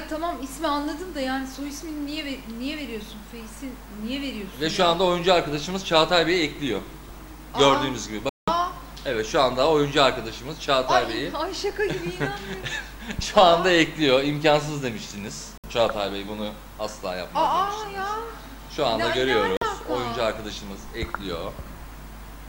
tamam ismi anladım da yani soy ismini niye ve- niye veriyorsun? Face'i niye veriyorsun? Ve şu anda oyuncu arkadaşımız Çağatay Bey'i ekliyor. Aa, Gördüğünüz gibi Aa, Evet şu anda oyuncu arkadaşımız Çağatay Bey'i. Ay şaka gibi inanmıyorum. şu anda ekliyor. İmkansız demiştiniz. Çağatay Bey bunu asla yapmaz Aa demiştiniz. ya. Şu anda Ne- görüyoruz. alaka? oyuncu arkadaşımız ekliyor.